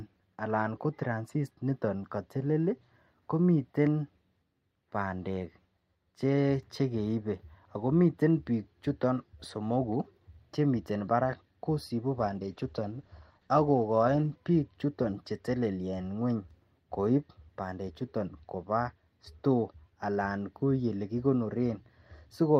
alan ko transit niton katelel komiten pandek chekeibei akomiten biik chuton somoku chemiten barak koosipu bandechuto akokoi piik chuton cheteleli en ing'weny koip pandechuto koba store ana ko yekikonoren